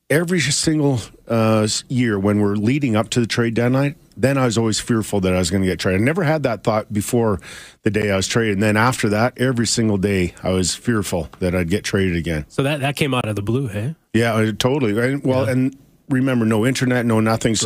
every single uh, year when we're leading up to the trade deadline, then I was always fearful that I was going to get traded. I never had that thought before the day I was traded, and then after that, every single day I was fearful that I'd get traded again. So that that came out of the blue, hey? Yeah, uh, totally. Well, yeah. and remember no internet, no nothing. So